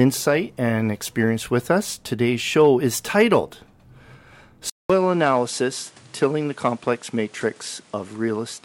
insight and experience with us. Today's show is titled Soil Analysis tilling the complex matrix of real estate